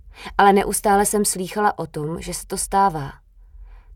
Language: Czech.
ale neustále jsem slýchala o tom, že se to stává.